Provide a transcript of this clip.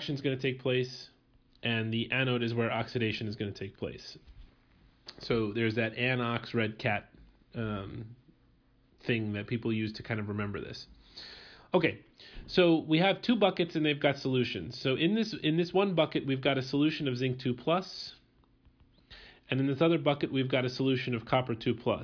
is going to take place, and the anode is where oxidation is going to take place so there's that Anox red cat um, thing that people use to kind of remember this. Okay, so we have two buckets and they've got solutions. So in this in this one bucket we've got a solution of zinc two plus, and in this other bucket we've got a solution of copper two plus.